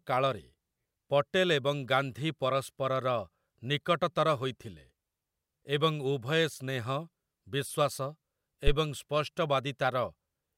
କାଳରେ, ପଟେଲ ଏବଂ ଗାନ୍ଧୀ ପରସ୍ପରର ନିକଟତର ହୋଇଥିଲେ, ଏବଂ ଉଭୟେ ସ୍ନେହ, ବିଶ୍ୱାସ ଏବଂ ସ୍ପଷ୍ଟବାଦୀତାର